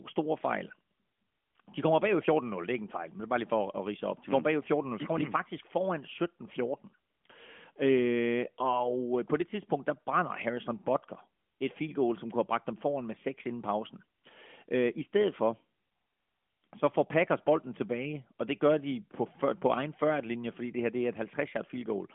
store fejl. De kommer bagud 14-0, det er ikke en fejl, men det er bare lige for at rise op. De kommer mm. bagud 14-0, så kommer de faktisk foran 17-14. Øh, og øh, på det tidspunkt, der brænder Harrison Butker et field goal, som kunne have bragt dem foran med 6 inden pausen. Øh, I stedet for, så får Packers bolden tilbage, og det gør de på, på egen 40-linje, fordi det her det er et 50-yard field goal.